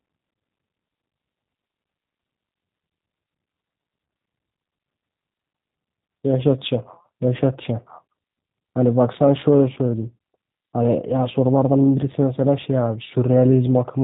Yaşatacağım. Yaşatacağım. Hani bak sana şöyle söyleyeyim. Hani ya sorulardan birisi mesela şey abi. Sürrealizm akımının